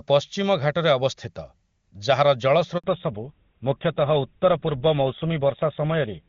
ପଶ୍ଚିମ ଘାଟରେ ଅବସ୍ଥିତ, ଯାହାର ଜଳ ସ୍ରୋତ ସବୁ ମୁଖ୍ୟତଃ ଉତ୍ତରପୂର୍ବ ମୌସୁମୀ ବର୍ଷା ସମୟରେ